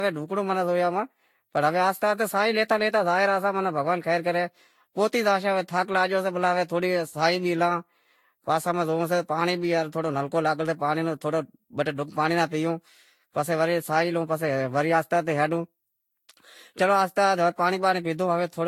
ہوے ڈھکڑو ماناں زوئے آواں پنڑ ماناںآہستے آہستے ساہی لے را زائے رہیا ساں ماناں بھگوان خیر کرے پہچی زاشان تھاک لاگیو سے بھلا تھوڑی ساہی بھی لاں پاسے ماہ زویو سے کہ پانڑی رو بھی نلکو لاگل سے پانڑی بھی تھوڑو بہ ٹے ڈھک پانڑی را بھی پیئوں پسے ورے ساہی لوں پسے وری آہستے آہستے ہلوں چلو آہستے آہستے پانڑی بانڑی پیدہو ہوے تھوڑو